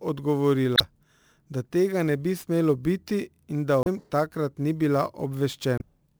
odgovorila, da tega ne bi smelo biti in da tem takrat ni bila obveščena.